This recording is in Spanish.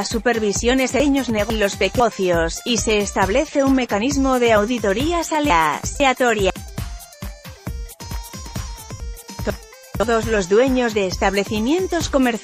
supervisiones en los pequeños negocios, y se establece un mecanismo de auditorías aleatorias. todos los dueños de establecimientos